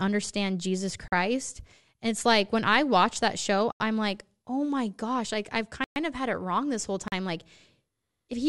understand jesus christ it's like when i watch that show i'm like oh my gosh like i've kind of had it wrong this whole time like if